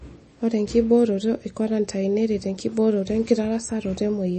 Ore enkibooroto e kwarantain neret enkibooroto enkitarasaroto emoyian.